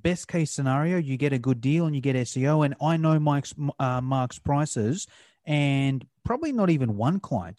best case scenario, you get a good deal and you get SEO. And I know Mike's uh, Mark's prices, and probably not even one client.